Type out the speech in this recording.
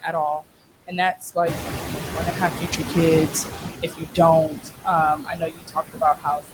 at all? and that's like if you want to have future kids mm-hmm. if you don't um, i know you talked about how savvy